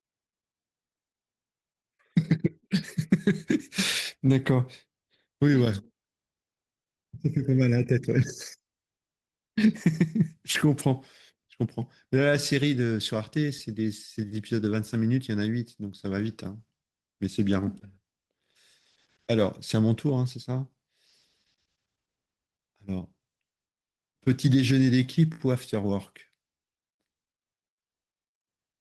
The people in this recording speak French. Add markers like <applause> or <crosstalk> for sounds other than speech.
<laughs> D'accord. Oui, ouais. C'est pas mal à la tête, ouais. Je comprends, je comprends. Mais là, la série de, sur Arte, c'est des, c'est des épisodes de 25 minutes, il y en a 8, donc ça va vite, hein. Mais c'est bien. Alors, c'est à mon tour, hein, c'est ça? Alors, petit déjeuner d'équipe ou after work?